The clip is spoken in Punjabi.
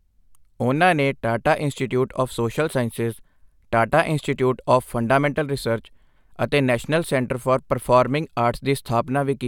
ਉਨ੍ਹਾਂ ਨੇ Tata Institute of Social Sciences, Tata Institute of Fundamental Research ਅਤੇ National Centre for Performing Arts ਦੀ ਸਥਾਪਨਾ ਵੀ